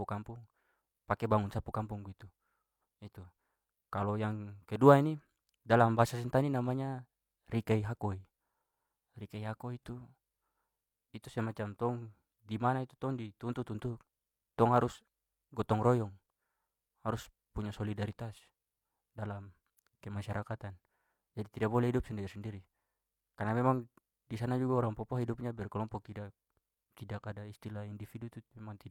pu kampung pake bangun sa pu kampung begitu. Itu. kalau yang kedua ini dalam bahasa sentani namanya rikaehakoi. Rikaehakoi itu- itu semacam tong dimana itu tong dituntut untuk tong harus gotong royong harus punya solidaritas dalam kemasyarakatan. Jadi tidak boleh hidup sendiri-sendiri karena memang di sana juga orang papua hidupnya berkelompok tidak- tidak ada istilah individu itu memang tidak